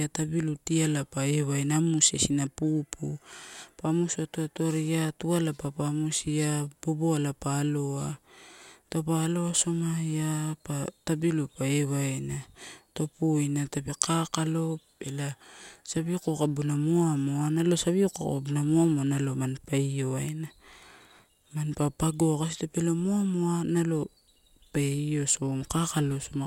tabilu tiala pa ewaina amusia isina pupu, pa amusu atoatovia tualaba pa ausia, boboala pa aloa. Taupa alo asomaia pa tabilu pa ewaina, topuina tape kakalo ela savioko kabuna moamoa, nalo savioko kabuna moamoa malo mampa io waina, mamapa bagoa kasi tape io moamoa nalo pe io soma kakalo soma